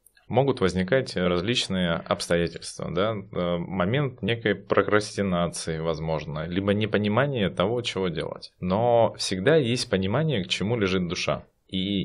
могут возникать различные обстоятельства. Да? Э, момент некой прокрастинации, возможно, либо непонимание того, чего делать. Но всегда есть понимание, к чему лежит душа. И